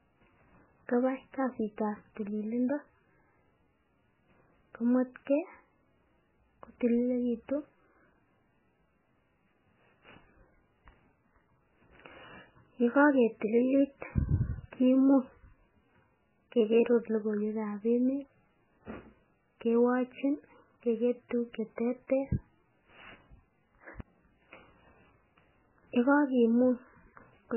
koba kasitab tililindo komwetgee kotililekitun, yekoketililit kimuny Keker ot lokoiwekab emet kewochen Keker tukuk cheterter. Yekokimuny